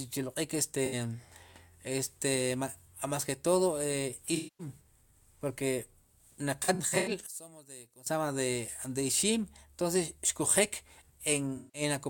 chu rloq'ik este, este a más ke todo e porke le qe njel somos de e ixim entonces xkuj eek en, en la